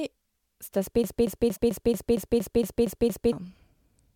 sta spet